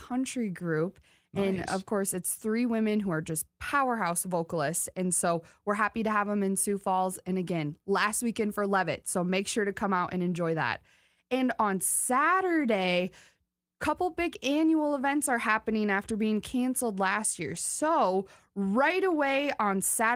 country group. Nice. And of course, it's three women who are just powerhouse vocalists. And so we're happy to have them in Sioux Falls. And again, last weekend for Levitt. So make sure to come out and enjoy that. And on Saturday, couple big annual events are happening after being canceled last year. So, right away on Saturday